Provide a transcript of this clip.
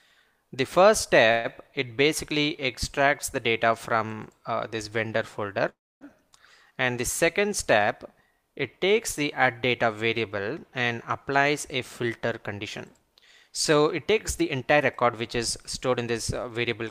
the first step it basically extracts the data from uh, this vendor folder and the second step it takes the add data variable and applies a filter condition so it takes the entire record which is stored in this uh, variable